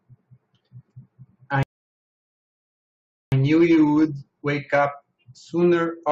I knew you'd wake up sooner